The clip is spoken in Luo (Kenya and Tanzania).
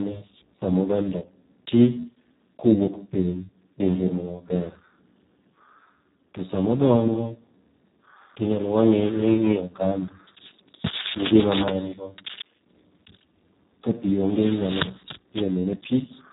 sama oganda ti kowuok piny, gi ngima maber. To sama odongo, ing'iyo oganda e ngima ma en go. Ka pi onge, iolone pi,